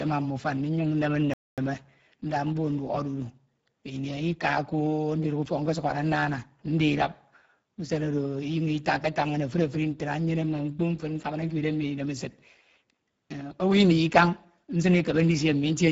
ma mme ufan nni, nneme nneme nda mbo nduọk odudu Ini enye Ika ko, o ndiduk ufọk nkọsukhọ de nnana, usen oro Inyuñ Itakke takke efuri efuri, mkpo mfen nkamade nkip Idem mmi Inemesid, owu Ino Ikañ nsin ekebe ndisie mmi ntietie